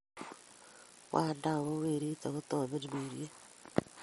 Kwanda ak ko Werit, ak ko Tamirmiriet,